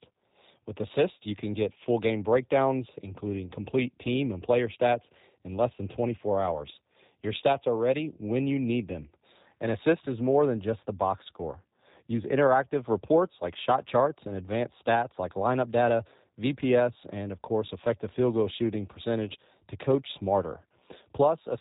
With Assist, you can get full game breakdowns, including complete team and player stats, in less than 24 hours. Your stats are ready when you need them. And Assist is more than just the box score. Use interactive reports like shot charts and advanced stats like lineup data, VPS, and of course, effective field goal shooting percentage to coach smarter. Plus,